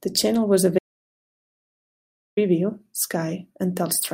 The channel was available Freeview, Sky and Telstra.